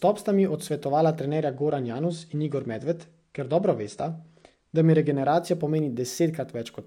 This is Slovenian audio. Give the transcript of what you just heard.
Nastop sta mi odsvetovala trenerja Goran Janus in Igor Medved, ker dobro vesta, da mi regeneracija pomeni desetkrat več kot